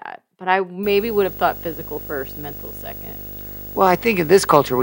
that, but I maybe would have thought physical first, mental second. Well, I think in this culture we